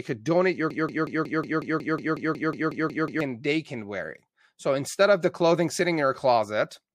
could donate your can they can wear it. So instead of the clothing sitting in your closet,